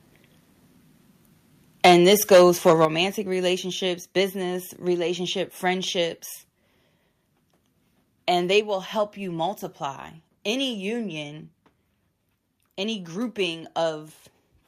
and this goes for romantic relationships business relationship friendships and they will help you multiply any union any grouping of